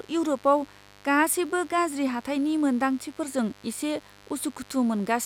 इउरपआव गासैबो गाज्रि हाथाइनि मोनदांथिफोरजों एसे उसुखुथु मोनगासिनो।